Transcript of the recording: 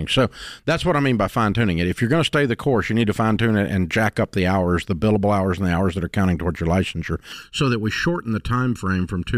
So that's what I mean by fine tuning it. If you're going to stay the course, you need to fine tune it and jack up the hours, the billable hours, and the hours that are counting towards your licensure, so that we shorten the time frame from two